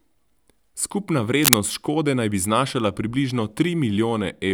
Skupna vrednost škode naj bi znašala približno tri milijone